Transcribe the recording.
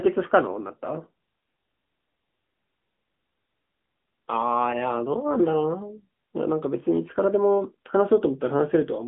決不可能になったああー、いや、どうなんだろうな。いや、なんか別にいつからでも話そうと思ったら話せるとは思